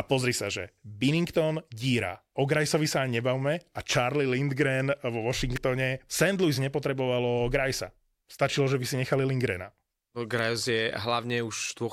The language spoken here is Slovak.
pozri sa, že Binnington, Díra, o Grajsovi sa nebavme a Charlie Lindgren vo Washingtone. St. Louis nepotrebovalo Grajsa. Stačilo, že by si nechali Lindgrena. Grajos je hlavne už